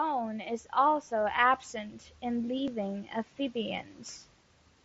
bone is also absent in living amphibians.